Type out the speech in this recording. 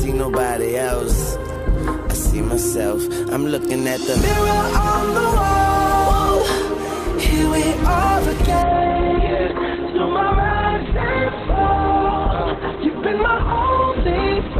see nobody else. I see myself. I'm looking at the mirror on the wall. Here we are again.